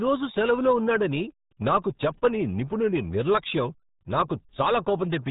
రోజు సెలవులో ఉన్నాడని నాకు చెప్పని నిపుణుడి నిర్లక్ష్యం నాకు చాలా కోపం